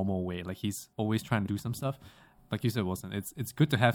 normal way. Like he's always trying do some stuff. Like you said, Wilson, it's it's good to have